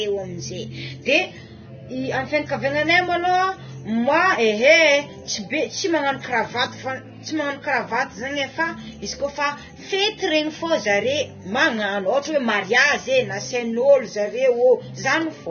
areo amizay de amigny fianakaviananay maloha moi eehéhé tsy be tsy magnagno kravaty fa tsy magnagno kravaty zagny é fa izy ko fa fety regny fo zaré magnagno ohatra oé mariazy é nasaign'olo zaréo zagny fo.